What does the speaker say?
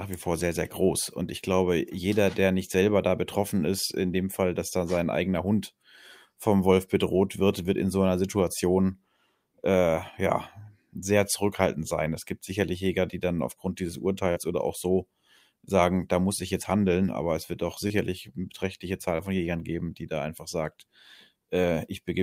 nach wie vor sehr, sehr groß. Und ich glaube, jeder, der nicht selber da betroffen ist, in dem Fall, dass da sein eigener Hund vom Wolf bedroht wird, wird in so einer Situation äh, ja, sehr zurückhaltend sein. Es gibt sicherlich Jäger, die dann aufgrund dieses Urteils oder auch so sagen, da muss ich jetzt handeln, aber es wird auch sicherlich eine beträchtliche Zahl von Jägern geben, die da einfach sagt, äh, ich begebe